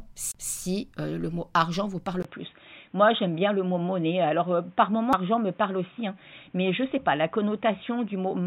si euh, le mot argent vous parle plus. Moi, j'aime bien le mot monnaie. Alors, euh, par moment, argent me parle aussi, hein. mais je ne sais pas, la connotation du mot